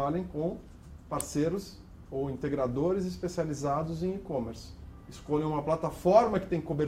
com parceiros ou integradores especializados em e-commerce. Escolham uma plataforma que tem